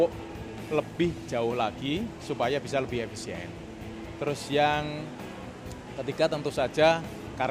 lebih jauh lagi supaya bisa lebih efisien. Terus yang ketiga tentu saja karena